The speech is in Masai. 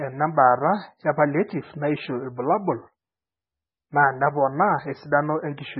ena embaata e palliative naishu ilbulabul na nepoona esidano enkishui.